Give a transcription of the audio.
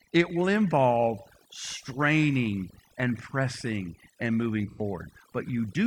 it will involve straining and pressing and moving forward. But you do